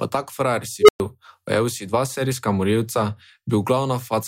Pa tak frajer si bil, ujel si dva serijska morilca, bil glavna faca